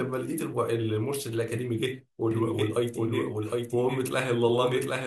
لما لقيت الو- المرشد الاكاديمي جه والاي تي جه وامة لا اله الا الله جه